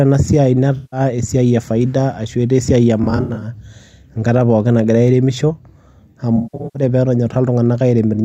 ena siai netaa esiai e faida ashu etaa esiai e maana enkata pookin nagirai airemisho amu ore peetonyora iltung'anak airem